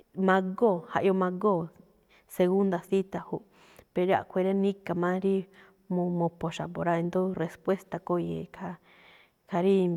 magóo̱, jaꞌyoo magóo̱ segunda cita júꞌ, pero a̱ꞌkhue̱n rá, níka̱ máꞌ rí mu̱-mu̱pho̱ xa̱bo̱ rá. E̱ndo̱ó respuesta kúye̱e̱ khaa, khaa rí